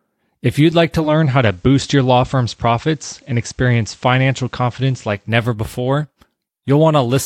If you'd like to learn how to boost your law firm's profits and experience financial confidence like never before, you'll want to listen